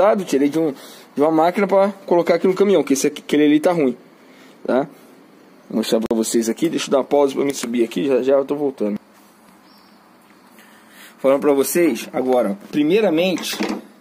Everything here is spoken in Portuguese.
usado, tirei de, um, de uma máquina para colocar aqui no caminhão, que esse aqui, aquele ali tá ruim, tá? Vou mostrar para vocês aqui, deixa eu dar uma pausa para me subir aqui, já já eu tô voltando falando para vocês agora. Primeiramente,